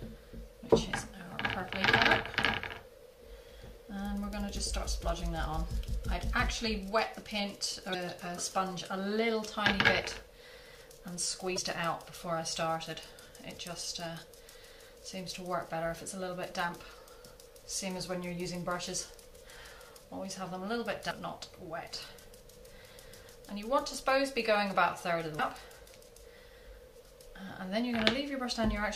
which is our purpley colour. And we're going to just start splodging that on. I'd actually wet the paint or the uh, sponge a little tiny bit and squeezed it out before I started. It just uh, seems to work better if it's a little bit damp. Same as when you're using brushes. Always have them a little bit but not wet. And you want to suppose be going about a third of the up. Uh, and then you're going to leave your brush down, you're actually